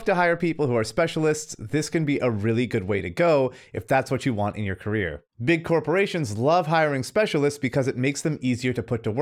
to hire people who are specialists, this can be a really good way to go if that's what you want in your career. Big corporations love hiring specialists because it makes them easier to put to